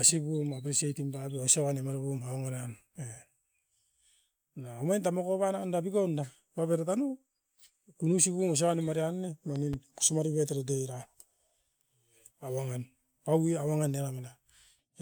nimpian.